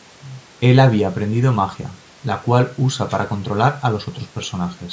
Él había aprendido magia, la cual usa para controlar a los otros personajes.